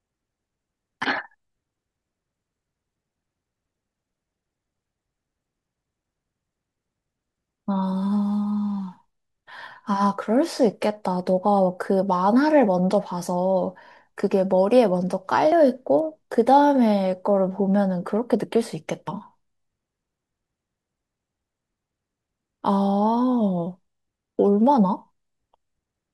아, 아, 그럴 수 있겠다. 너가 그 만화를 먼저 봐서 그게 머리에 먼저 깔려 있고, 그 다음에 거를 보면은 그렇게 느낄 수 있겠다. 아, 얼마나?